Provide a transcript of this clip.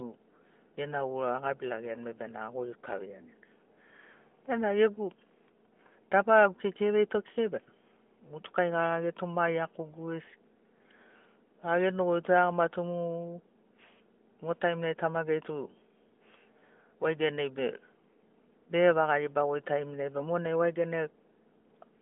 gena ura agabilageani be bena agorikaviani etato bena gegu dabaragu kekei eveito kekei bena motukai arageto ma iakugu gesi gagenogoito gaeagomato mu mo taimnai tamagai tu waigani ai be bevagaribagoi taimnai be monai waigani ai